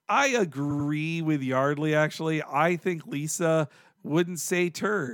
I agree with Yeardley. Actually, I think Lisa wouldn't say turds